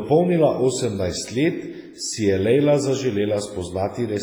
dopolnila osemnajst let, si je Lejla zaželela spoznati